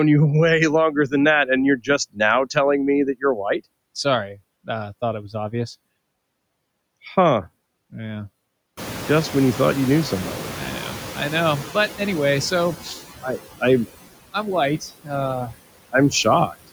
you way longer than that and you're just now telling me that you're white? Sorry. Uh, I uh, thought it was obvious. Huh. Yeah. Just when you thought you knew somebody. I know. I know. But anyway, so I I I'm white. Uh I'm shocked.